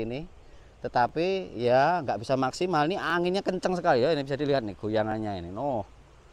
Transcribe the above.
ini. Tetapi ya nggak bisa maksimal. Ini anginnya kenceng sekali ya. Ini bisa dilihat nih goyangannya ini. Oh,